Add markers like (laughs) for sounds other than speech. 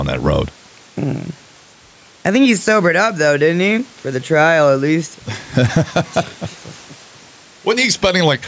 that road. Mm. I think he sobered up though, didn't he? For the trial, at least. (laughs) (laughs) Wasn't he spending like